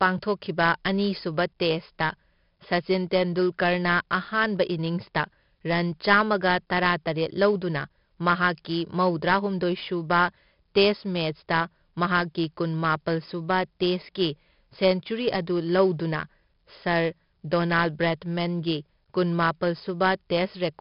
ꯄꯥꯡꯊꯣꯛꯈꯤꯕ ꯑꯅꯤꯁꯨꯕ ꯇꯦꯁꯇ ꯁꯆꯤꯟ ꯇꯦꯟꯗꯨꯜꯀꯔꯅ ꯑꯍꯥꯟꯕ ꯏꯅꯤꯡꯁꯇ ꯔꯟ ꯆꯥꯝꯃꯒ ꯇꯔꯥꯇꯔꯦꯠ ꯂꯧꯗꯨꯅ, ꯃꯍꯥꯛꯀꯤ ꯃꯧꯗ꯭ꯔꯥꯍꯨꯝꯗꯣꯢ ꯁꯨꯕ ꯇꯦꯁ ꯃꯦꯆꯇ ꯃꯍꯥꯛꯀꯤ ꯀꯨꯟꯃꯥꯄꯜ ꯁꯨꯕ ꯇꯦꯁꯀꯤ ꯁꯦꯟꯆꯨꯔꯤ ꯑꯗꯨ ꯂꯧꯗꯨꯅ ꯁꯔ ꯗꯣꯅꯥꯜꯗ ꯕ꯭꯭ꯔꯦꯗꯃꯦꯟꯒꯤ ꯀꯨꯟꯃꯥꯄꯜ ꯁꯨꯕ ꯇꯦꯁ